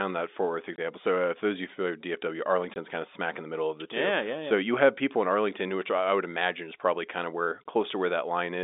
down that Fort Worth example. So, if uh, for those of you familiar with DFW, Arlington's kind of smack in the middle of the two. Yeah, yeah, yeah. So, you have people in Arlington, which I would imagine is probably kind of where close to where that line